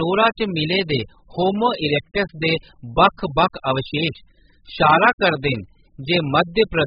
च मिले दे होमो इरेक्टस दे बक्ख-बक्ख अवशेश इशारा करदे न जे मध्य